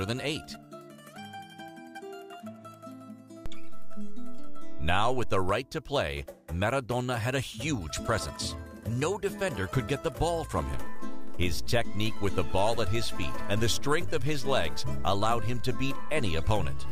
than eight. Now, with the right to play, Maradona had a huge presence. No defender could get the ball from him. His technique with the ball at his feet and the strength of his legs allowed him to beat any opponent.